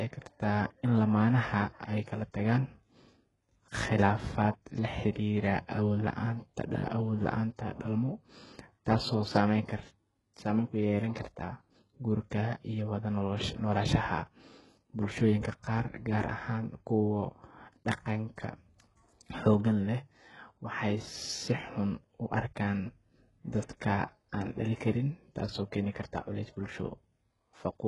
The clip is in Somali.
karta in lamanaha ey kalatagaan qilaafad laxirira awood laanta dalmo taas oo sameyn kuyeelan karta gurka iyo wadanolaashaha. Bulshooyinka qaar ahaan kuwa daqanka xoogan leh waxey si xun uarkaan dadka aan dalin karin taas oo keni karta culeys bulsho